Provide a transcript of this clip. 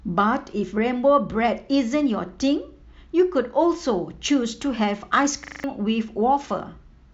but if rainbow bread isn't your thing you could also choose to have ice cream with wafer